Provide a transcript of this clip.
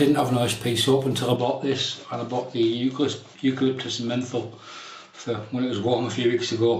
didn't have an piece up until I bought this, and I bought the eucalyptus, and menthol for when it was warm a few weeks ago